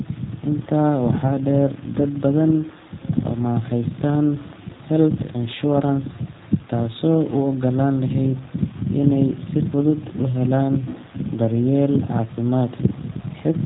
Intaa waxaa dheer, dad badan ma haystaan health insurance taasoo u oggolaan lahayd inay si fudud u helaan daryeel caafimaad.